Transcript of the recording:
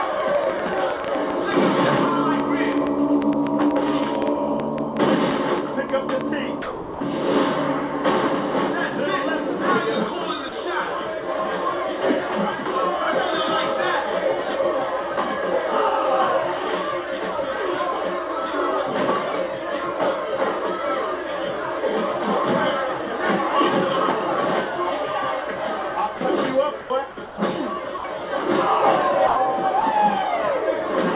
Not